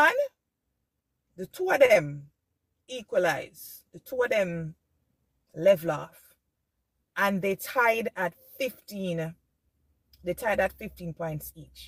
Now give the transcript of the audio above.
the two of them equalize. The two of them level off. And they tied at 15. They tied at 15 points each.